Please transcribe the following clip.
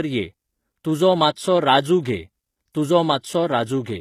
ये. तुजो मात्सो राजू घे, तुजो मात्सो राजू घे.